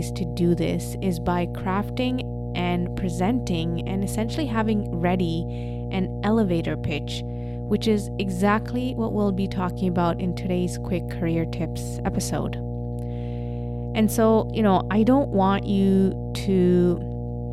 to do this is by crafting and presenting and essentially having ready an elevator pitch, which is exactly what we'll be talking about in today's quick career tips episode. And so, you know, I don't want you to